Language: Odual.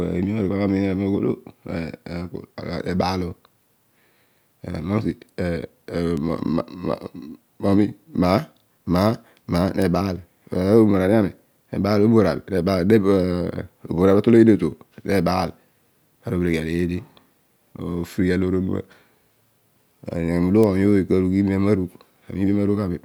aami umiin ooy ne ebaal o maa nebaal. umar ani ami nebaal. obobho ana netol oyiin otuobho nebaal pana obheleghian eedi ofnee aloor onuma. Aneghe molo oiy ooy karugh iibi anaarugh. iibi amarugh ami